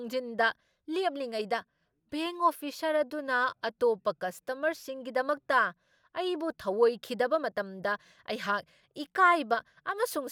ꯊꯣꯡꯖꯤꯟꯗ ꯂꯦꯞꯂꯤꯉꯩꯗ bank officer ꯑꯗꯨꯅ ꯑꯇꯣꯞꯄ ꯀꯁꯇꯃꯔꯁꯤꯡꯒꯤꯗꯃꯛꯇ ꯑꯩꯕꯨ ꯊꯧꯑꯣꯏꯈꯤꯗꯕ ꯃꯇꯝꯗ ꯑꯩꯍꯥꯛ ꯏꯀꯥꯏꯕ ꯑꯃꯁꯨꯡ